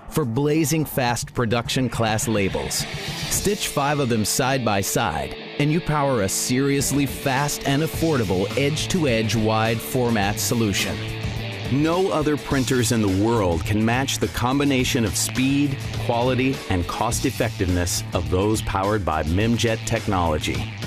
for blazing fast production class labels. Stitch five of them side by side, and you power a seriously fast and affordable edge to edge wide format solution. No other printers in the world can match the combination of speed, quality, and cost effectiveness of those powered by Memjet technology.